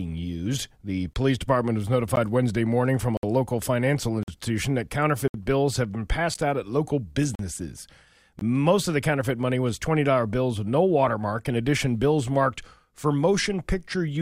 used. The police department was notified Wednesday morning from a local financial institution that counterfeit bills have been passed out at local businesses. Most of the counterfeit money was $20 bills with no watermark. In addition, bills marked for motion picture use